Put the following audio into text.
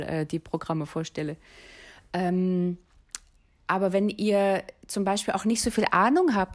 äh, die Programme vorstelle. Ähm, aber wenn ihr zum Beispiel auch nicht so viel Ahnung habt